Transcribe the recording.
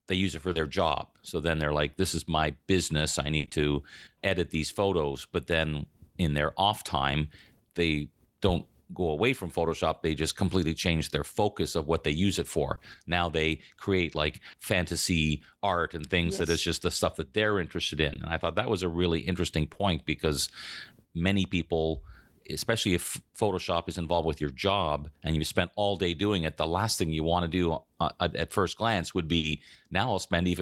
They use it for their job. So then they're like, this is my business. I need to edit these photos. But then in their off time, they don't go away from Photoshop, they just completely change their focus of what they use it for. Now they create like fantasy art and things yes. that is just the stuff that they're interested in. And I thought that was a really interesting point because many people especially if Photoshop is involved with your job and you spent all day doing it, the last thing you want to do uh, at first glance would be now I'll spend even